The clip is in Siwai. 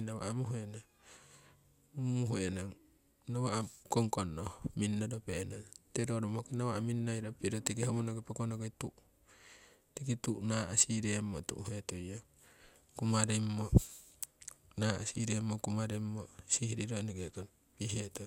nawa' muhenong muheong nawa' kongkong noh minnorope nong tiki te ro romoki nawa' minnoiro piro tiki howonoki pokonoki tu'u. Tiki tu'u nasireemo tu'he tuiyong kumarimmo. nasiremmo kumarimmo sihiriro eneke ko pihetong.